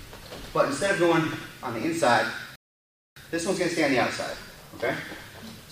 But instead of going on the inside, this one's going to stay on the outside, okay?